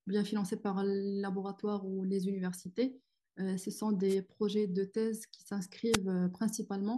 ou bien financées par le laboratoire ou les universités. Euh, ce sont des projets de thèse qui s'inscrivent euh, principalement